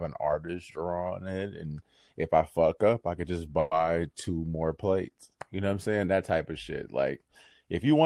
an artist draw on it. And if I fuck up, I could just buy two more plates. You know what I'm saying? That type of shit. Like, if you want